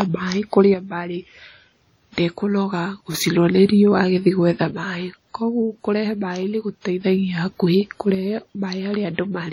maaĩ kũrĩa marĩ. Ndekũnoga, gũcinwo nĩ riũa agĩthiĩ gũetha maaĩ. Kũogwo kũrehe maaĩ nĩ gũteithagia hakuhi, kũrehe maaĩ harĩa andũ marĩ.